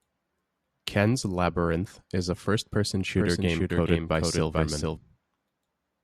"Ken's Labyrinth" is a first-person shooter game coded by Silverman.